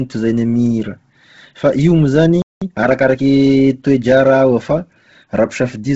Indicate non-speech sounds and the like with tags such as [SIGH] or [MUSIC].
toy izay gne mihira fa io moa zany arakaraky [HESITATION] toe-draharaha avao, fa raha ampisafidia